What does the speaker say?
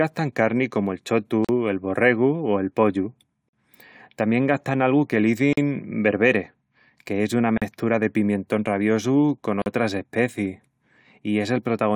gastan carni comu el chotu, el borregu o el pollu. Tamién gastan algu que l'izin "berbere", que es una mestura de pimientón raviosu con otras especiis, i es el protagonista